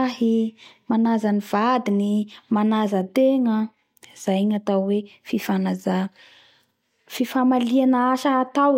i manaja ny vadiny manaja tegna aa zay gnatao hoe fifanaja fifamalia asa atao